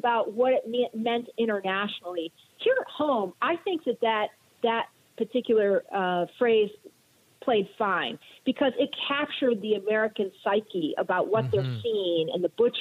about what it meant internationally, here at home, I think that that, that particular uh, phrase played fine because it captured the American psyche about what mm-hmm. they're seeing and the